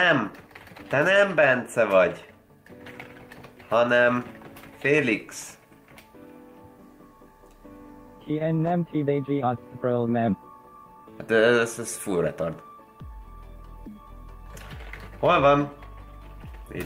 Nem. Te nem Bence vagy hanem Félix. Ilyen nem TDG az nem. Hát ez, ez full retard. Hol van? Írjuk